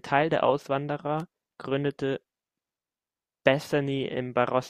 Teil der Auswanderer gründete Bethany im Barossa